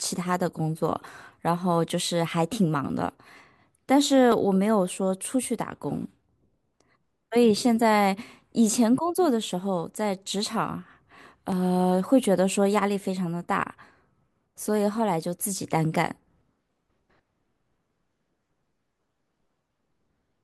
其他的工作，然后就是还挺忙的。但是我没有说出去打工，所以现在以前工作的时候在职场，呃，会觉得说压力非常的大，所以后来就自己单干。